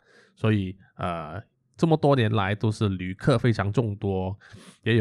所以呃这么多年来都是旅客非常众多，也